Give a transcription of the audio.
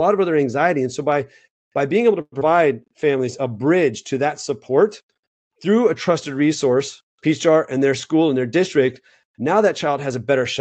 lot of other anxiety. And so by by being able to provide families a bridge to that support through a trusted resource, Peach Jar and their school and their district, now that child has a better shot